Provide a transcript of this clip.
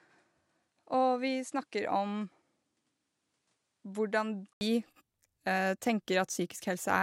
Og vi snakker om hvordan de tenker at psykisk helse